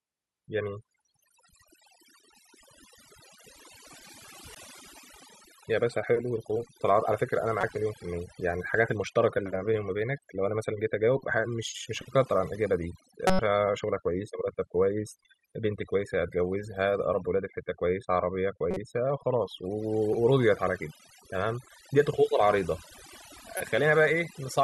جميل يا باشا حلو الخطوط العرض على فكرة أنا معاك مليون في المية يعني الحاجات المشتركة اللي ما بيني وما بينك لو أنا مثلا جيت أجاوب ح- مش مش هكتر عن الإجابة دي يا باشا شغلة كويسة مرتب كويس بنت كويسة هتجوزها أربي ولادي في حتة كويسة عربية كويسة وخلاص و- ورضيت على كده تمام ديت الخطوط العريضة خلينا بقى إيه نصعب